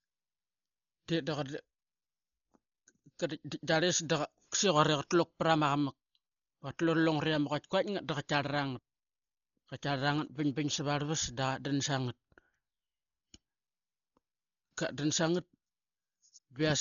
Deda qa kadit tit darlis daqa qasiquat eqat luk prama qamak qatlu ralungure am qait kuait ngat da qa tiarlt angat ba binbin savarluas da ratdan sangat savuk sap mavatki dra ama nangina ratakmat pat da baraq ama quata dra dit pat. Ta dit para ngat be parlsat tatdan a rama kasik, ama ngarl mamga qatdan rama kasik, katit baqa manait tama kasik pama qaval, ama kasik diama dingit. Katit da qa qaditdit darlis daqa siquat eqa tluk ama qamak eqa tlu ralungare ama quait kuait ngat daqa tiar lat angat daqa ditdit savarvas da qatdan sangat. Katdan sangat, biase